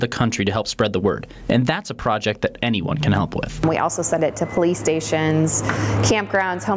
the country to help spread the word. And that's a project that anyone can help with. We also send it to police stations, campgrounds,